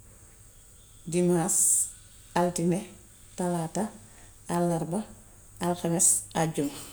dimaas, altine, talaata, àllarba, alxames, ajjuma.